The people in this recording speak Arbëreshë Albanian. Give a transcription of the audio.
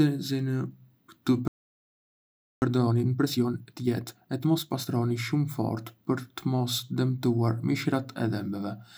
Kujdesuni të përdorni një presion të lehtë e të mos pastroni shumë fort për të mos dëmtuar mishrat e dhëmbëve.